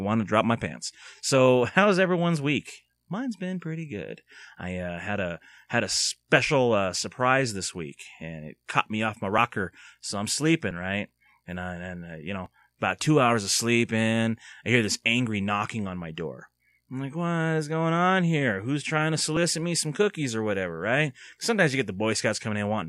want to drop my pants. So, how's everyone's week? Mine's been pretty good. I uh, had a had a special uh, surprise this week, and it caught me off my rocker. So I'm sleeping, right? And I, and uh, you know, about two hours of sleep in, I hear this angry knocking on my door. I'm like, what is going on here? Who's trying to solicit me some cookies or whatever, right? Sometimes you get the Boy Scouts coming in wanting